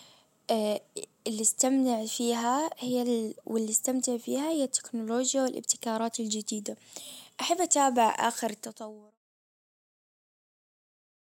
اللي استمتع فيها هي واللي استمتع فيها هي التكنولوجيا والابتكارات الجديدة. احب اتابع اخر التطورات في عالم التقنية